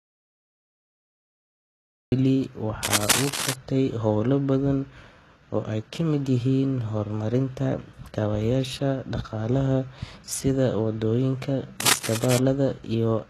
jubilee waxaa uu qabtay howlo badan oo ay kamid yihiin horumarinta kabayasha dhaqalaha sida wadooyinka, istibaalada iyo